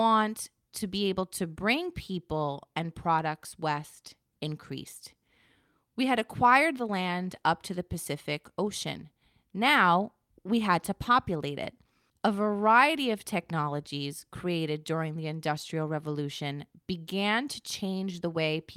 want to be able to bring people and products west increased. We had acquired the land up to the Pacific Ocean. Now we had to populate it. A variety of technologies created during the Industrial Revolution began to change the way